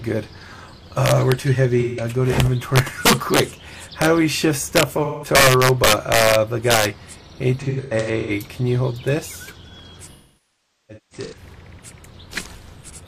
good. Uh, we're too heavy. Uh, go to inventory real quick. How do we shift stuff over to our robot, uh, the guy? A2A, can you hold this? I don't know what I just did.